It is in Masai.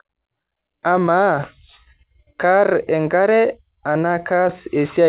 amaa kaar engare anaa kaas esiai